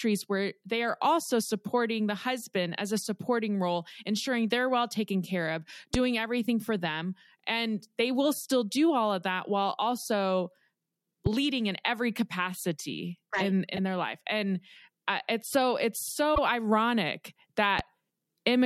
where they are also supporting the husband as a supporting role, ensuring they're well taken care of, doing everything for them. And they will still do all of that while also leading in every capacity right. in, in their life. And uh, it's so it's so ironic that